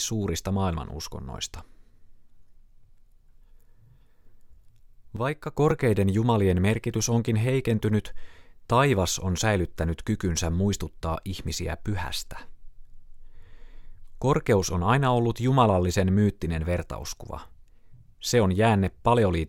suurista maailmanuskonnoista. Vaikka korkeiden jumalien merkitys onkin heikentynyt, Taivas on säilyttänyt kykynsä muistuttaa ihmisiä pyhästä. Korkeus on aina ollut jumalallisen myyttinen vertauskuva. Se on jäänne paleoliittisen